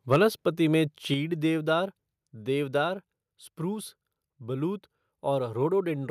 वनस्पति में चीड़ देवदार, देवदार, स्प्रूस, बलूत और रोडोडेंड्रॉन